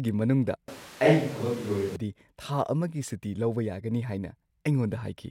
ꯃꯅꯨꯡꯗ ꯑꯩꯒꯤ ꯊꯕꯛ ꯂꯣꯏꯔꯕꯗꯤ ꯊꯥ ꯑꯃꯒꯤ ꯁꯨꯇꯤ ꯂꯧꯕ ꯌꯥꯒꯅꯤ ꯍꯥꯏꯅ ꯑꯩꯉꯣꯟꯗ ꯍꯥꯏꯈꯤ!